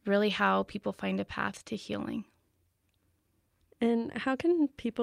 really how people find a path to healing. And how can people